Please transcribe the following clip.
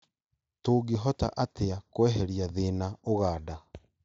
Tũngĩhota atĩa kweheria thĩna Uganda?